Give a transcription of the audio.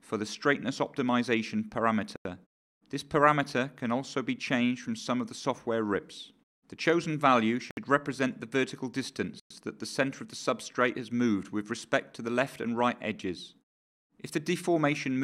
for the straightness optimization parameter. This parameter can also be changed from some of the software RIPs. The chosen value should represent the vertical distance that the center of the substrate has moved with respect to the left and right edges. If the deformation